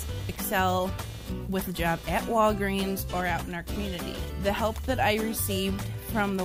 excel with a job at Walgreens or out in our community. The help that I received from the